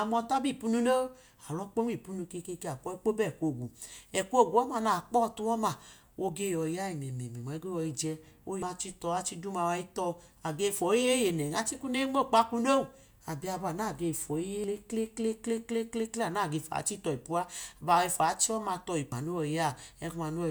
amọta binu noo, alọ kpo nmipunu keke alọ kpo bẹ kwu ogwu, ekwu ogwu ọm nakpọtu ọma, oge yọyi mẹmẹma oyọyijẹ nmachi tọ, achi duma wayi tọ agefọ eyeyej nene, achi kunu ege nmọ ukpaknu non, aboyabọ anu age fọ eyeye klekleklekle anu nage fọ achi tọ ipua, aba yọyi fọ achi ọma tọ ipu nayọyi ya ẹgẹ ọma noyo̱yi